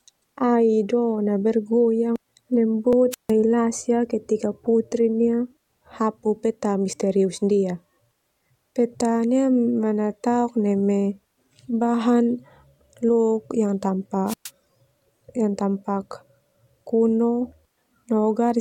Ai don na bergoyang lembut nai lasi ah ketika putri nia hapu kertas misterius dia, peta nia mana taok neme bahan lok yang tampak- yang tampak kuno kuno, no